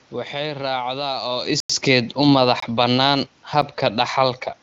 Waxay raacdaa oo iskeed u madax-bannaan habka dhaxalka.